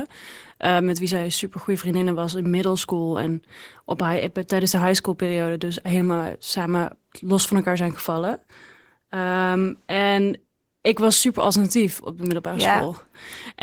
Eh, met wie zij super goede vriendinnen was in middle school. En op high, eh, tijdens de high school periode dus helemaal samen los van elkaar zijn gevallen. Ehm, en ik was super alternatief op de middelbare school. En